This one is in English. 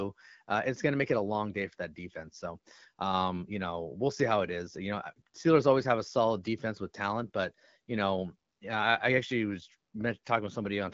Uh, it's going to make it a long day for that defense. So um, you know we'll see how it is. You know Steelers always have a solid defense with talent, but you know I, I actually was talking with somebody on